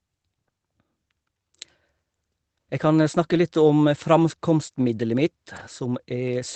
Jeg kan snakke litt om framkomstmiddelet mitt, som er